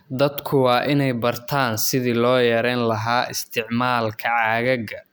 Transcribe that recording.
Dadku waa inay bartaan sidii loo yareyn lahaa isticmaalka caagagga.